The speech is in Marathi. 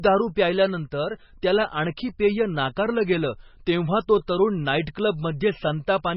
दारू प्यायल्यानंतर त्याला आणखी पेय नाकारलं गेलं तेव्हा तो तरुण नाईटक्लबमध्ये संतापानी